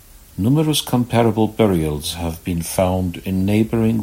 Numerous comparable burials have been found in neighboring